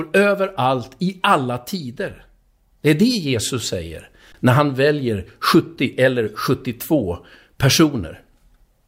överallt i alla tider. Det är det Jesus säger när han väljer 70 eller 72 personer.